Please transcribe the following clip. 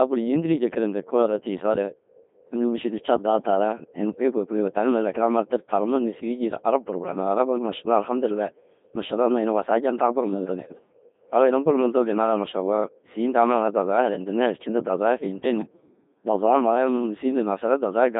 buru yêentirii jikire nda koore tiisoore unnu mîšil Cad daa taara ini kui kurukurugire tani mire lakin amma ru tir talumur ni sîi jiir arab buru buranir. Arab ru unnu mašalla alhamdillai mašalla unnu ina wasaa jentaa buru muntu ni. Au ina buru muntuu ginna na mašalla sîin du ammaa ginna dazaga haraitinne ru ercintu dazaga finti ni dazaga mura ru unnu sîin nu nasara dazaga